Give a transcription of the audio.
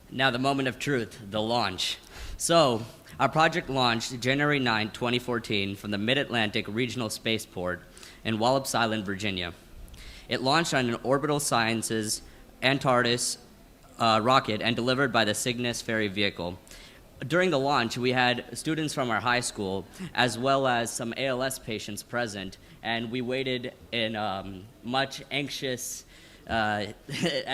Now the moment of truth, the launch. So our project launched January 9, 2014, from the Mid Atlantic Regional Spaceport in Wallops Island, Virginia. It launched on an Orbital Sciences Antares uh, rocket and delivered by the Cygnus Ferry vehicle. During the launch, we had students from our high school as well as some ALS patients present, and we waited in um, much anxious, uh,